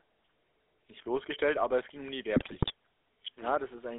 nicht bloßgestellt, aber es ging um die Wehrpflicht. Ja, mhm. das ist eigentlich